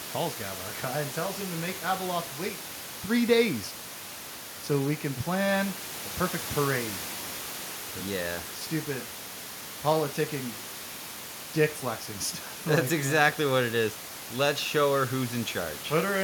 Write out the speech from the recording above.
calls Gavar Khai and tells him to make Abeloth wait three days so we can plan the perfect parade. The yeah. Stupid politicking, dick flexing stuff. That's exactly what it is. Let's show her who's in charge. Put her in